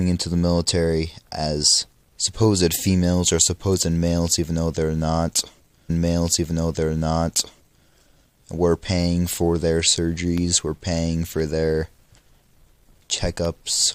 into the military as supposed females or supposed males, even though they're not. We're paying for their surgeries, we're paying for their checkups,